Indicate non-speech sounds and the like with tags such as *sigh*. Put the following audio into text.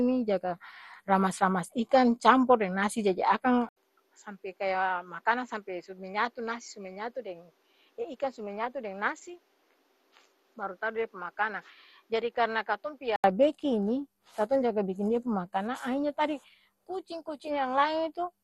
ni jaga, ramas-ramas ikang campor deng nasi, jadi akang sampe kaya makanang sampe su menyatu nasi su menyatu deng, e ikang su menyatu deng nasi, *noise* baru taru dia pung makanang, jadi karna katong piara beki ini, katong jaga biking dia pung makanang, ahi nya tadi kucing-kucing yang laeng itu,